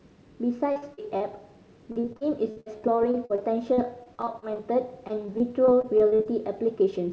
besides the app the team is exploring potential augmented and virtual reality applications